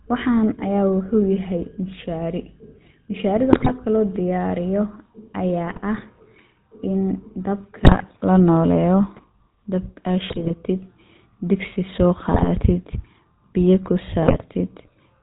Waxaan ayaa waxuu yahay mushaari. Mushaarida qaabka loo diyaariyo ayaa ah in dabka la nooleyo, dabka aad shidatid, diksi soo qaadatid, biya ku saartid,